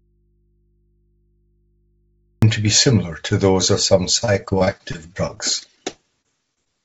to be similar to those of some psychoactive drugs.